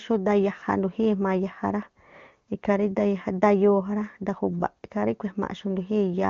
xú ndayaꞌja ndu̱jii̱ jma̱a yaja ikhaa rí daya- dayoo- ja rá, da ju̱ba̱ꞌ ikhaa ríꞌkhui̱ ejmaaꞌxu̱ ndujii̱